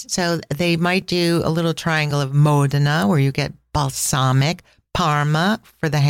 So they might do a little triangle of Modena where you get balsamic, Parma for the